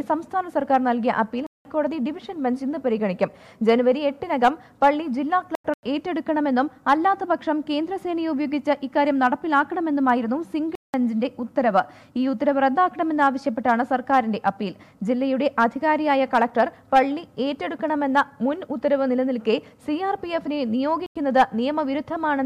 സംസ്ഥാന സർക്കാർ നൽകിയ അപ്പീൽ ഹൈക്കോടതി ഡിവിഷൻ ബെഞ്ച് ഇന്ന് പരിഗണിക്കും ജനുവരി എട്ടിനകം പള്ളി ജില്ലാ കളക്ടർ ഏറ്റെടുക്കണമെന്നും അല്ലാത്തപക്ഷം കേന്ദ്രസേനയെ ഉപയോഗിച്ച് ഇക്കാര്യം നടപ്പിലാക്കണമെന്നുമായിരുന്നു സിംഗിൾ ബെഞ്ചിന്റെ ഉത്തരവ് ഈ ഉത്തരവ് റദ്ദാക്കണമെന്നാവശ്യപ്പെട്ടാണ് സർക്കാരിന്റെ അപ്പീൽ ജില്ലയുടെ അധികാരിയായ കളക്ടർ പള്ളി ഏറ്റെടുക്കണമെന്ന മുൻ ഉത്തരവ് നിലനിൽക്കെ സി ആർ പി എഫിനെ നിയോഗിക്കുന്നത് നിയമവിരുദ്ധമാണെന്നാണ്